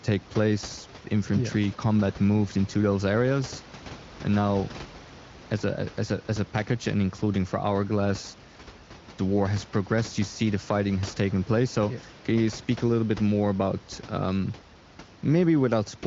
take place. Infantry yeah. combat moved into those areas, and now, as a as a as a package, and including for Hourglass, the war has progressed. You see the fighting has taken place. So, yeah. can you speak a little bit more about, um, maybe without